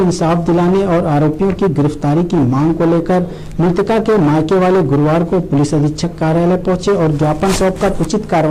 इंसाफ दिलाने और आरोपियों की गिरफ्तारी की मांग को लेकर मृतका के मायके वाले गुरुवार को पुलिस अधीक्षक कार्यालय पहुंचे और ज्ञापन सौंपकर उचित कार्यवाही